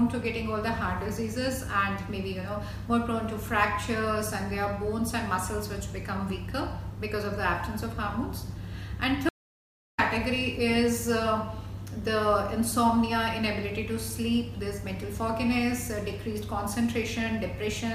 to getting all the heart diseases and maybe you know more prone to fractures and there are bones and muscles which become weaker because of the absence of hormones. And third category is uh, the insomnia, inability to sleep, this mental fogginess, uh, decreased concentration, depression